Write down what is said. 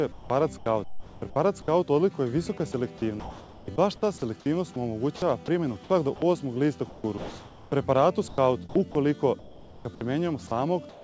preparat Scout. Preparat Scout odlikuje visoka selektivnost i baš ta selektivnost mu omogućava primjenu čak do 8. lista kukuruza. Preparatu Scout, ukoliko ga primjenjujemo samog,